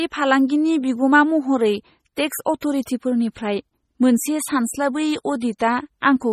फालांगिनि बिगुमा महरै, टेक्स अथ'रिटिफोरनिफ्राय मोनसे सानस्लाबै अ'डिटआ आंखौ